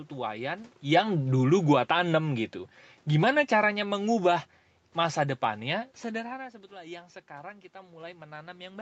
tuayan yang dulu gua tanam gitu. Gimana caranya mengubah masa depannya sederhana sebetulnya yang sekarang kita mulai menanam yang baru